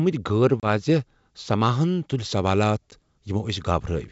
آمٕتۍ غٲر واضح سماہن تُلۍ سوالات یِمو أسۍ گھابرٲے ۔